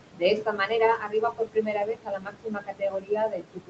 De esta manera, arriba por primera vez a la máxima categoría del fútbol